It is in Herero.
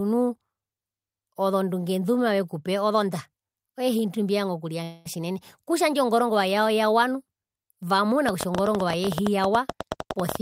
nu ozondunge ndumavekupe ozonda ehi ndimbivanga okuriangera tjinene kutja ndjo ngorongova yao yawa nu vamuna kutja ongorongova yehi yawa posia